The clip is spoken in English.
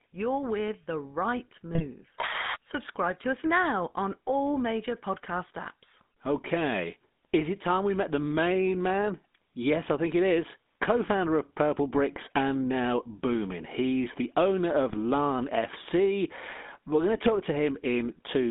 You're with the right move. Subscribe to us now on all major podcast apps. Okay. Is it time we met the main man? Yes, I think it is. Co founder of Purple Bricks and now Boomin. He's the owner of Larne FC. We're going to talk to him in two